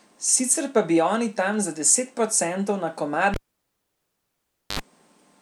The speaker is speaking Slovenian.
Sicer pa bi oni tam za deset procentov na komad